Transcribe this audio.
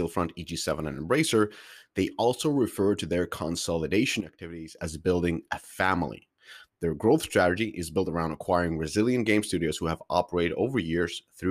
Stillfront, EG7, and Embracer, they also refer to their consolidation activities as building a family. Their growth strategy is built around acquiring resilient game studios who have operated over years through